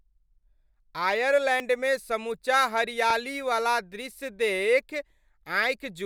आयरलैण्डमे समूचा हरियालीवला दृश्य देखि आँखि